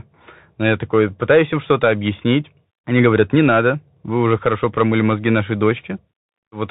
Но ну, я такой, пытаюсь им что-то объяснить. Они говорят, «Не надо, вы уже хорошо промыли мозги нашей дочке». В